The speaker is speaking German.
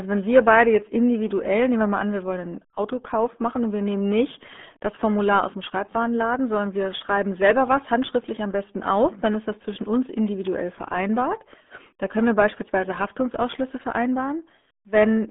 Also wenn wir beide jetzt individuell, nehmen wir mal an, wir wollen einen Autokauf machen und wir nehmen nicht das Formular aus dem Schreibwarenladen, sondern wir schreiben selber was, handschriftlich am besten auf, dann ist das zwischen uns individuell vereinbart. Da können wir beispielsweise Haftungsausschlüsse vereinbaren. Wenn